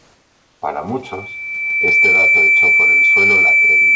Para muchos, este dato echó por el suelo la credibilidad